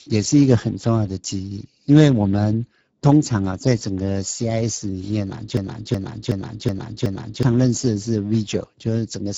也是一个很重要的记忆，因为我们通常啊，在整个 CIS 里面啊，就常认识的是 Visual，就是整个